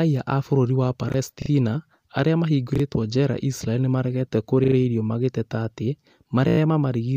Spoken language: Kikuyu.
raiya a bũrũri wa Palestina arĩa mahingĩirwo njera Isiraeli nĩmaregete kũrĩa irio magĩteta atĩ marĩa mamarigicĩirie